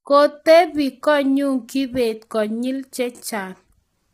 kotebee konyu kibet konyil che chang'